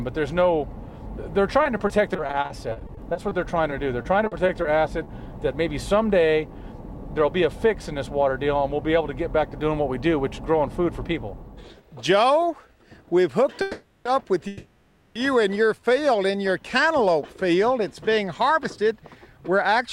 but there's no, they're trying to protect their asset. That's what they're trying to do. They're trying to protect their asset that maybe someday there'll be a fix in this water deal and we'll be able to get back to doing what we do, which is growing food for people. Joe, we've hooked up with you in your field, in your cantaloupe field. It's being harvested. We're actually